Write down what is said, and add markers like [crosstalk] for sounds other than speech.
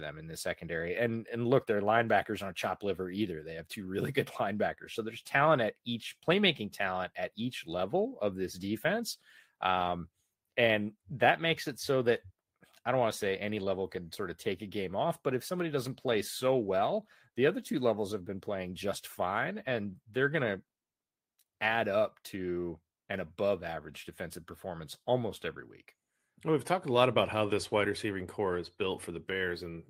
them in the secondary and and look their linebackers aren't chop liver either they have two really [laughs] good linebackers so there's talent at each playmaking talent at each level of this defense um, and that makes it so that I don't want to say any level can sort of take a game off, but if somebody doesn't play so well, the other two levels have been playing just fine and they're going to add up to an above average defensive performance almost every week. Well, we've talked a lot about how this wide receiving corps is built for the Bears, and